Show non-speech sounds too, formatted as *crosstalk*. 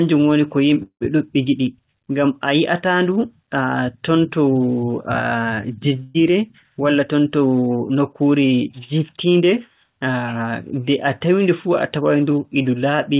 kannjum waɗi ko yimɓe ɗuuɗɓe ngiɗi. Ngam a yi'ataa-ndu *hesitation* ton to *hesitation* jijjiire walla ton to jiiɓtiinde. *noise* Nde tawu-daa-ndu fuu a taway-ndu e ndu laaɓi,